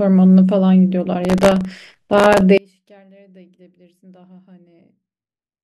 Ormanı'na falan gidiyorlar ya da daha değişik yerlere de gidebilirsin. Daha hani